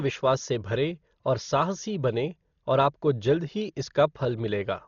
आत्मविश्वास से भरे और साहसी बनें और आपको जल्द ही इसका फल मिलेगा।